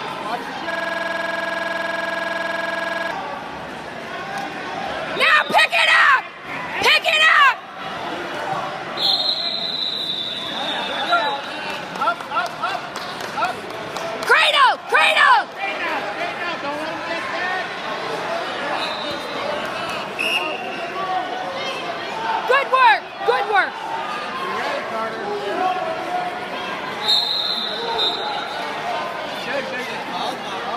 Alma.